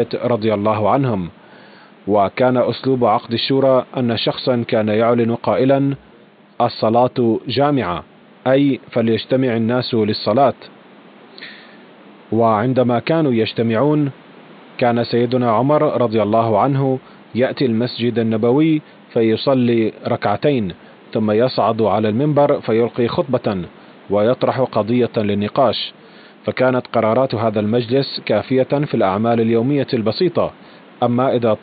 رضي الله عنهم وكان أسلوب عقد الشورى أن شخصا كان يعلن قائلا الصلاة جامعة أي فليجتمع الناس للصلاة وعندما كانوا يجتمعون كان سيدنا عمر رضي الله عنه ياتي المسجد النبوي فيصلي ركعتين ثم يصعد على المنبر فيلقي خطبه ويطرح قضيه للنقاش فكانت قرارات هذا المجلس كافيه في الاعمال اليوميه البسيطه اما اذا